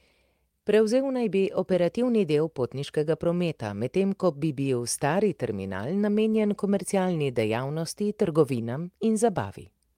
Prevzel naj bi operativni del potniškega prometa, medtem ko bi bil stari terminal namenjen komercialni dejavnosti, trgovinam in zabavi.